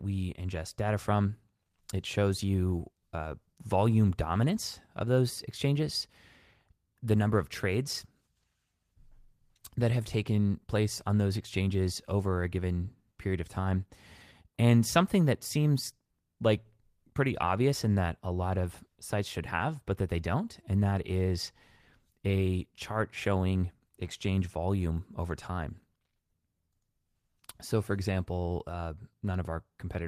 we ingest data from. It shows you uh, volume dominance of those exchanges, the number of trades that have taken place on those exchanges over a given period of time. And something that seems like pretty obvious and that a lot of sites should have, but that they don't, and that is a chart showing exchange volume over time. So, for example, uh, none of our competitor